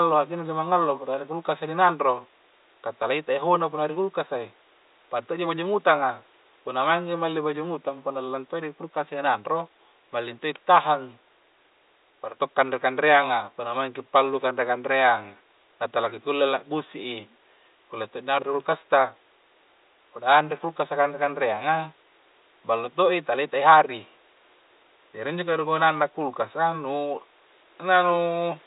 ngallo hallinggna' limang allo' punna ri kulkasa ja ri' nanro ta' talahita i hau'na punna ri kulkasa'i, padato'ji majumutanga' punna maengi mallemajumutanga' punna dilallang to'i dikulkasa a nanro malling to'i tahang pada to' kanre-kanreangang punna maengki pallu kanre-kanreang, natala kulleki la'busi'i, kulle tangnguru kulkas'ta punra anre kulkasa' kanre-kanreanga ballo to' i taleta i hari'. jari injo kalukua nanro kulkasa nu, nunanu